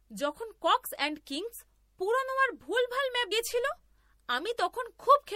যখন Cox and Kings পুরনো আর ভুলভাল ম্যাপ দিয়েছিল আমি তখন খুব